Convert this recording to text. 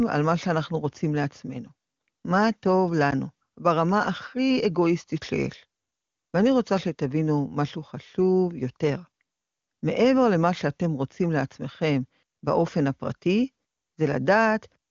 על מה שאנחנו רוצים לעצמנו. מה טוב לנו, ברמה הכי אגואיסטית שיש. ואני רוצה שתבינו משהו חשוב יותר. מעבר למה שאתם רוצים לעצמכם באופן הפרטי, זה לדעת